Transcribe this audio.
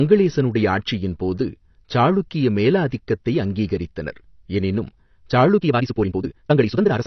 மங்களேசனுடைய ஆட்சியின் போது சாளுக்கிய மேலாதிக்கத்தை அங்கீகரித்தனர், எனினும் சாளுக்கிய வாரிசுப் போரின் போது தங்களைச் சுதந்திர அரசாக